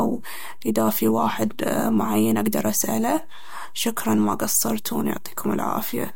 أو اذا في واحد معين اقدر أسأله؟ شكراً ما قصرتون يعطيكم العافية.